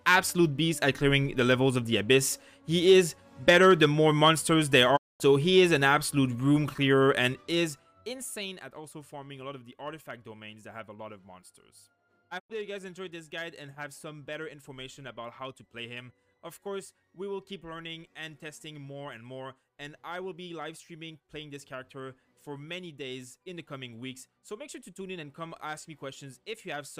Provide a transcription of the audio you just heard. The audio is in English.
absolute beast at clearing the levels of the Abyss. He is better the more monsters there are, so he is an absolute room clearer and is insane at also farming a lot of the artifact domains that have a lot of monsters. I that you guys enjoyed this guide and have some better information about how to play him. Of course, we will keep learning and testing more and more, and I will be live streaming playing this character for many days in the coming weeks, so make sure to tune in and come ask me questions if you have